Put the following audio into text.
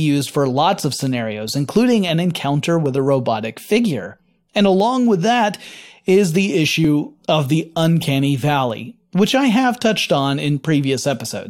used for lots of scenarios, including an encounter with a robotic figure. And along with that is the issue of the uncanny valley, which I have touched on in previous episodes.